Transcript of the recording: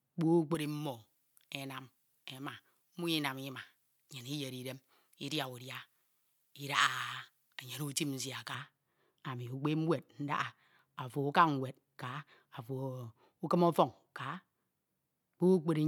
kpukpru mmo enam, mmo inam ima. Nnyin iyere idem, idakha enyene utin nsie aka, ami ekpep nwed ndikha, ofo ukin ọfọñ ka, kpukpru